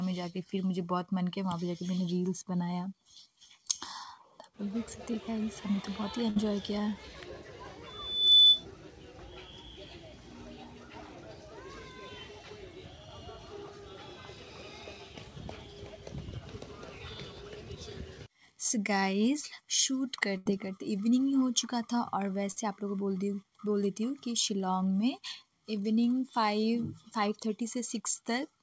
में जाके फिर मुझे बहुत मन किया वहाँ पर जाके मैंने रील्स बनाया आप लोग देख सकते हैं हमने तो बहुत ही इन्जॉय किया गाइस शूट करते करते इवनिंग ही हो चुका था और वैसे आप लोगों को बोल दी बोल देती हूँ कि शिलोंग में इवनिंग फाइव फाइव थर्टी से सिक्स तक